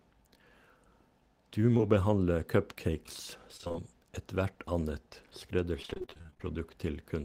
Du må behandle cupcakes som ethvert annet skreddersydd produkt til